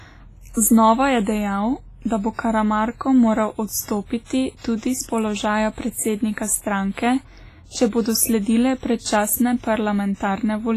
Znova je dejal, da bo Karamarko moral odstopiti tudi s položaja predsednika stranke, če bodo sledile predčasne parlamentarne